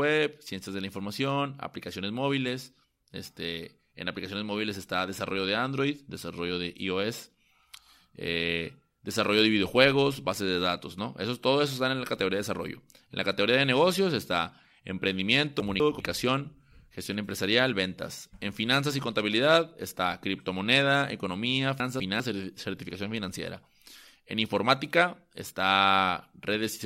web, ciencias de la información, aplicaciones móviles, este, en aplicaciones móviles está desarrollo de Android, desarrollo de iOS, eh, desarrollo de videojuegos, bases de datos, ¿no? Eso, todo eso está en la categoría de desarrollo. En la categoría de negocios está emprendimiento, comunicación, gestión empresarial, ventas. En finanzas y contabilidad está criptomoneda, economía, finanzas, certificación financiera. En informática está redes y